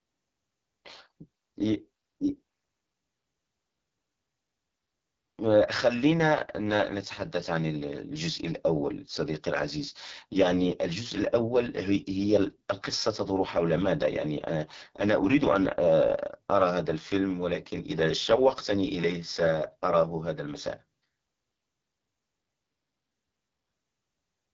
جم... خلينا ن- نتحدث عن ال- الجزء الأول صديقي العزيز يعني الجزء الأول هي هي القصة تدور حول ماذا يعني آه، أنا أريد أن آه، أرى هذا الفيلم ولكن إذا شوقتني إليه سأراه هذا المساء